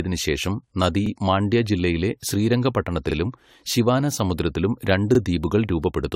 ഒഴുകിയതിനുശേഷം നദി മാണ്ഡ്യ ജില്ലയിലെ ശ്രീരംഗപട്ടണത്തിലും ശിവാനസമുദ്രത്തിലും രണ്ട് ദ്വീപുകൾ രൂപപ്പെടുത്തുന്നു.